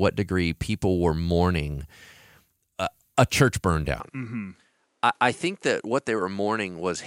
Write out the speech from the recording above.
what degree people were mourning a, a church burn down. Mm-hmm. I think that what they were mourning was